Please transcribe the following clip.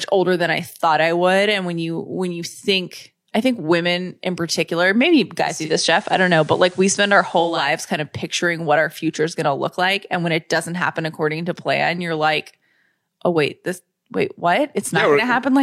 older than I thought I would. And when you when you think I think women in particular, maybe guys do this, Jeff, I don't know, but like we spend our whole lives kind of picturing what our future is going to look like. And when it doesn't happen according to plan, you're like, oh, wait, this, wait, what? It's not yeah, going to happen like